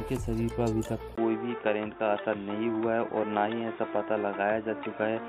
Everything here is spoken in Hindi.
उनके शरीर पर अभी तक कोई भी करेंट का असर नहीं हुआ है और ना ही ऐसा पता लगाया जा चुका है